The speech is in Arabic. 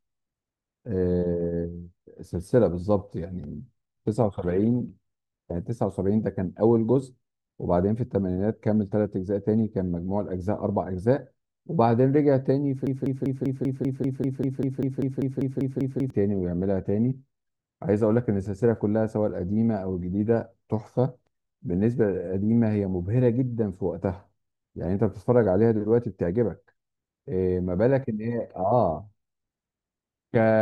آه سلسله بالظبط يعني 79 يعني 79 ده كان أول جزء وبعدين في الثمانينات كمل ثلاث أجزاء تاني كان مجموع الأجزاء أربع أجزاء وبعدين رجع تاني في تاني ويعملها تاني عايز أقول لك إن السلسلة كلها سواء القديمة أو الجديدة تحفة بالنسبة للقديمة هي مبهرة جدا في وقتها يعني أنت بتتفرج عليها دلوقتي بتعجبك إيه ما بالك إن هي آه ك...